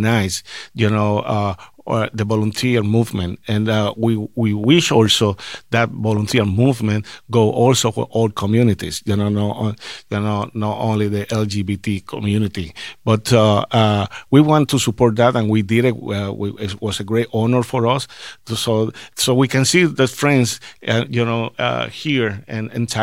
recognize, you know, uh, uh, the volunteer movement, and uh, we we wish also that volunteer movement go also for all communities. You know, not, you know, not only the LGBT community, but uh, uh, we want to support that, and we did it. Uh, we, it was a great honor for us. so so we can see the friends, uh, you know, here and in